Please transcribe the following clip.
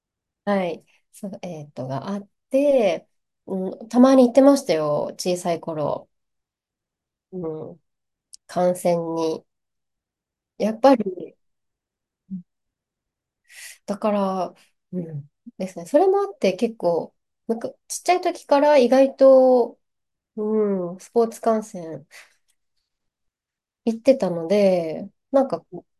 はい。そう、えーっと、があって、うん、たまに行ってましたよ、小さい頃。うん、観戦に。やっぱり、だから、うん、ですね。それもあって結構、なんかちっちゃい時から意外と、うん、スポーツ観戦行ってたので、なんかこう